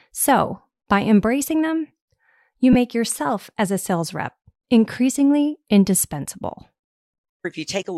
So, by embracing them, you make yourself as a sales rep increasingly indispensable if you take a